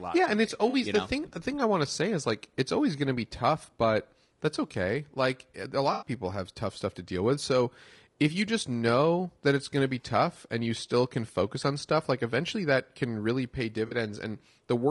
lot. Yeah, and it's always the know? thing. The thing I want to say is like it's always going to be tough, but that's okay. Like a lot people have tough stuff to deal with, so if you just know that it's going to be tough and you still can focus on stuff, like eventually that can really pay dividends and the work